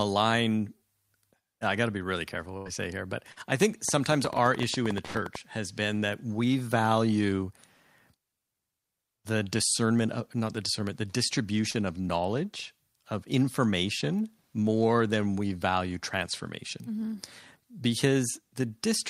malign. I got to be really careful what I say here, but I think sometimes our issue in the church has been that we value the discernment, of, not the discernment, the distribution of knowledge, of information more than we value transformation. Mm-hmm because the